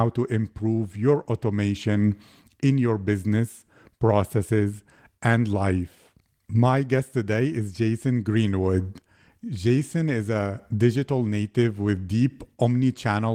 to improve your automation in your business, processes, and life. My guest today is Jason Greenwood. Jason is a digital native with deep omni channel